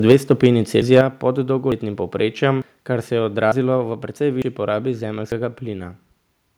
dve stopinji Celzija pod dolgoletnim povprečjem, kar se je odrazilo v precej višji porabi zemeljskega plina.